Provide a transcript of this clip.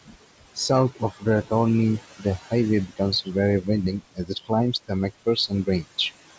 South of Rathdowney the highway becomes very winding as it climbs the McPherson Range.